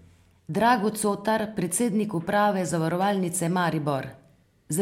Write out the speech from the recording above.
Drago Cotar, predsednik uprave Zavarovalnice Maribor: